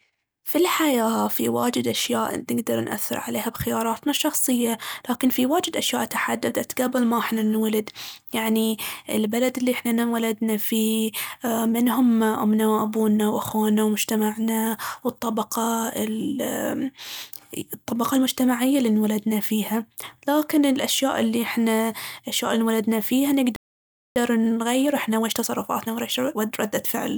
في الحياة في واجد أشياء نقدر نأثر عليها بخياراتنا الشخصية، لكن في واجد أشياء تحددت قبل ما احنا نولد. يعني البلد اللي احنا انولدنا فيه، من هم امنا وابونا واخوانا ومجتمعنا والطبقة ال- الطبقة المجتمعية اللي انولدنا فيها. ولكن الأشياء اللي احنا الأشياء اللي أنولدنا فيها نقدر نغير احنا ويش تصرفاتنا وويش ردة فعلنا.